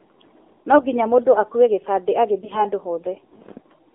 Nonginya mũndũ akue gĩbandĩ agĩthiĩ handũ hothe.